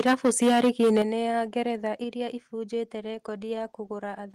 irabu cia rigi nene ya Ngeretha iria ibunjĩte rekondi ya kũgũra